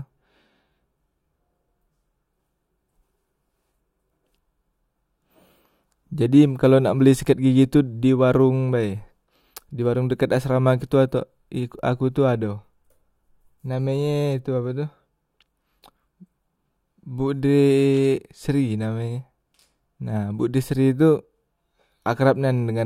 Jadi kalo nak beli sikat gigi tu di warong bae, di warong dekat asrama ketu ato i aku tu ado, namenye tu ape tu bude sri name e, nah bukde sri tu akrab nyan dengan